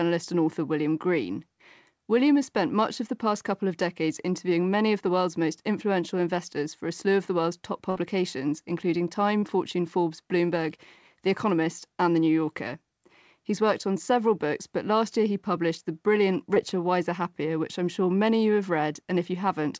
journalist and author William Green. William has spent much of the past couple of decades interviewing many of the world's most influential investors for a slew of the world's top publications, including Time, Fortune, Forbes, Bloomberg, The Economist, and The New Yorker. He's worked on several books, but last year he published The Brilliant Richer, Wiser, Happier, which I'm sure many of you have read, and if you haven't,